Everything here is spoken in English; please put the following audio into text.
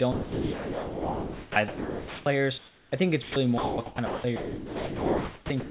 don't think you could go wrong with either of these players. I think it's really more what kind of player you're looking for. I think